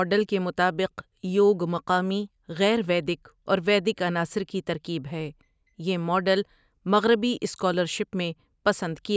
model کے مطابق، یوگ مقامی، غیر ویدک اور ویدک عناصر کی ترکیب ہے، یہ ماڈل مغربی اسکالرشپ میں پسند کیا